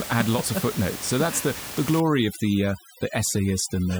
add lots of footnotes. So that's the the glory of the uh, the essayist and